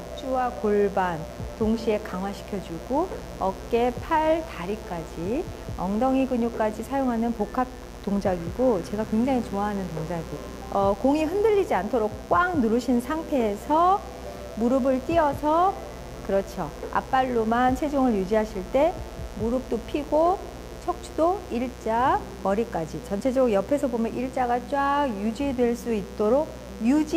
슈와 골반 동시에 강화시켜주고 어깨, 팔, 다리까지 엉덩이 근육까지 사용하는 복합 동작이고 제가 굉장히 좋아하는 동작이에요. 어, 공이 흔들리지 않도록 꽉 누르신 상태에서 무릎을 띄어서 그렇죠. 앞발로만 체중을 유지하실 때 무릎도 피고 척추도 일자, 머리까지 전체적으로 옆에서 보면 일자가 쫙 유지될 수 있도록